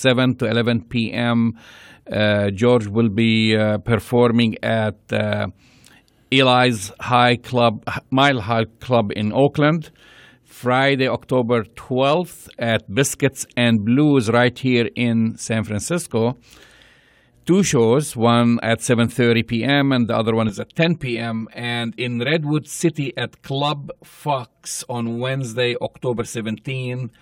7 to 11 p.m., uh, George will be uh, performing at uh, Eli's High Club, Mile High Club in Oakland. Friday, October 12th at Biscuits and Blues right here in San Francisco two shows, one at 7:30 p.m. and the other one is at 10 p.m. and in Redwood City at Club Fox on Wednesday, October 17,